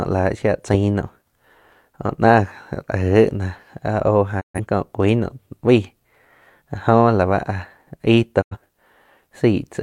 naum la shia chain naum jo náh éh náh áh oh ko kui naum tíi baih áh johh la bá áh aig tóh saig tzá